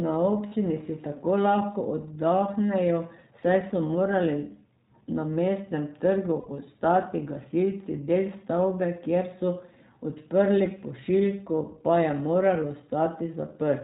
Na občini si tako lahko oddahnejo, saj so morali na Mestnem trgu ostati gasilci, del stavbe, kjer so odprli pošiljko, pa je moral ostati zaprt.